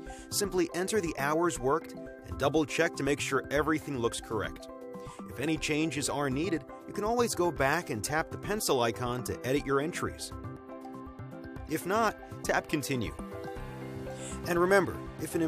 simply enter the hours worked and double check to make sure everything looks correct. If any changes are needed, you can always go back and tap the pencil icon to edit your entries. If not, tap Continue. And remember, if an